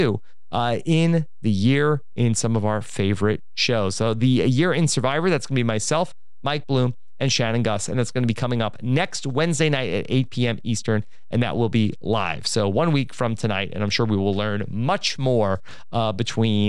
Uh, in the year in some of our favorite shows. So the year in Survivor, that's going to be myself, Mike Bloom, and Shannon Guss. And it's going to be coming up next Wednesday night at 8 p.m. Eastern. And that will be live. So one week from tonight. And I'm sure we will learn much more uh, between